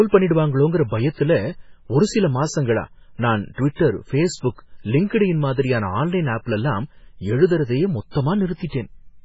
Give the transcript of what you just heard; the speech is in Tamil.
பண்ணிடுவாங்களோங்கற பயத்துல ஒரு சில மாசங்களா நான் Twitter, Facebook, LinkedIn online ஆன்லைன் ஆப்லலாம் எழுதறதையே மொத்தமா நிறுத்திட்டேன்.